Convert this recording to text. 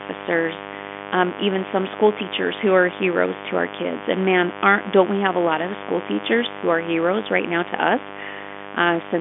officers, um, even some school teachers who are heroes to our kids. And man, aren't don't we have a lot of school teachers who are heroes right now to us, uh, since